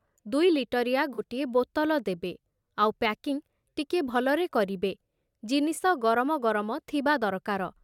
ଦୁଇ ଲିଟରିଆ ଗୋଟିଏ ବୋତଲ ଦେବେ, ଆଉ ପ୍ୟାକିଂ ଟିକିଏ ଭଲରେ କରିବେ । ଜିନିଷ ଗରମ ଗରମ ଥିବା ଦରକାର,